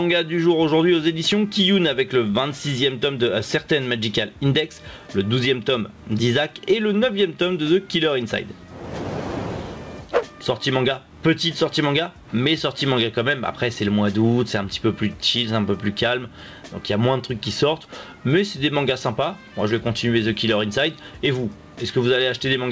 Manga du jour aujourd'hui aux éditions Kiyun avec le 26e tome de A Certain Magical Index, le 12e tome d'Isaac et le 9e tome de The Killer Inside. Sortie manga, petite sortie manga, mais sortie manga quand même. Après, c'est le mois d'août, c'est un petit peu plus chill, c'est un peu plus calme. Donc il y a moins de trucs qui sortent, mais c'est des mangas sympas. Moi, je vais continuer The Killer Inside. Et vous, est-ce que vous allez acheter des mangas